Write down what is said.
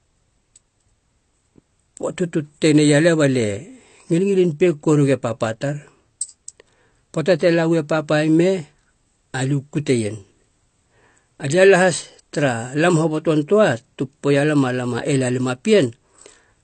poata tu tetenei ia lia balie ngil ngilin pegi korueg e papa tar. poata te lau e papa ime alu kute en. Alia lahas tara lam hoboton toa tu popoia lam, alam a eilalima pien,